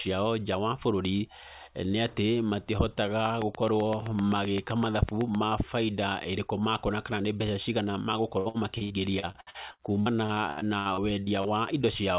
ciao nja wa bũrũri nĩ atĩ, matĩhotaga gũkorwo magĩka mathabu ma bainda ĩrĩkũ makuona, kana nĩ mbeca cigana magũkorwo makĩingĩria kuumana na wendia wa indo ciao.